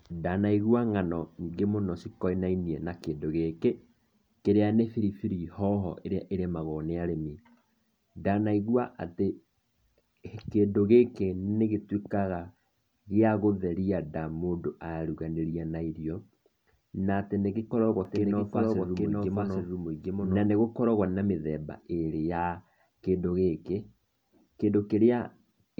Ndanaigua ng'ano nyingĩ mũno cikonainie na kĩndũ gĩkĩ kĩrĩa nĩ biribiri hoho iria irimagwo nĩ arĩmi. Ndanaigua ati kĩndũ gĩkĩ nĩ gĩtuĩkaga gĩa gũtheria nda mũndũ aruganĩria na irio na atĩ nĩ gĩkoragwo kĩna ũbacĩrĩru maingĩ mũno na nĩ gũkoragwo na mĩthemba irĩ ya kĩndũ gĩkĩ. Kĩndũ kĩrĩa